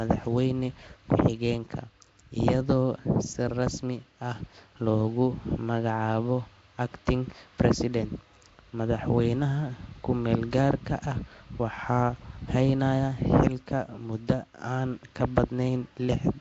madax weyna ku xogenka oo ku magax deer acting president madhax weynaha kumelgarka ah waxaa heynaya muda an ka badnen lix